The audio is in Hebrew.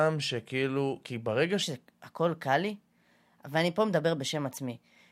שכאילו, כי ברגע ש, הכל קל לי, ואני פה מדבר בשם עצמי.